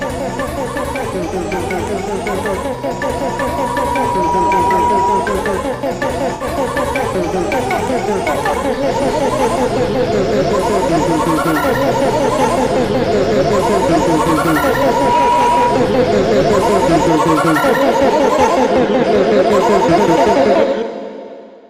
Thank you.